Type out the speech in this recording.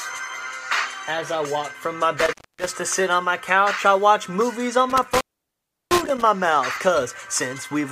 As I walk from my to sit on my couch, I watch movies on my mouth. Cause since we've